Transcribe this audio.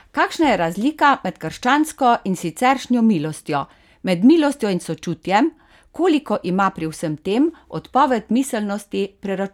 Kakšna je razlika med krščansko in siceršnjo milostjo, med milostjo in sočutjem, koliko ima pri vsem tem odpoved miselnosti